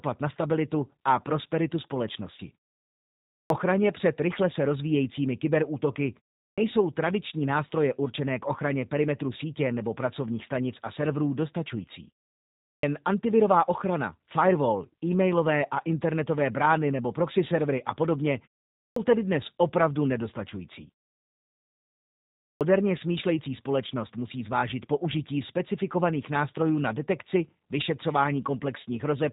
dopad na stabilitu a prosperitu společnosti. ochraně před rychle se rozvíjejícími kyberútoky nejsou tradiční nástroje určené k ochraně perimetru sítě nebo pracovních stanic a serverů dostačující. Jen antivirová ochrana, firewall, e-mailové a internetové brány nebo proxy servery a podobně jsou tedy dnes opravdu nedostačující. Moderně smýšlející společnost musí zvážit použití specifikovaných nástrojů na detekci, vyšetřování komplexních hrozeb